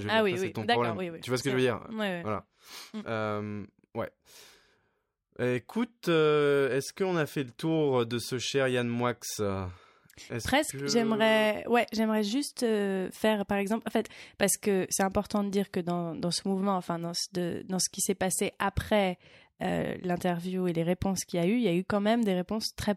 Je veux ah oui, ça, Ton problème. oui, oui. Tu vois ce que je veux dire Oui, Voilà. Mm. ouais. Écoute, est-ce qu'on a fait le tour de ce cher Yann Moix Presque, j'aimerais, j'aimerais juste euh, faire, par exemple, en fait, parce que c'est important de dire que dans, ce mouvement, enfin, dans ce, qui s'est passé après euh, l'interview et les réponses qu'il y a eu, il y a eu quand même des réponses très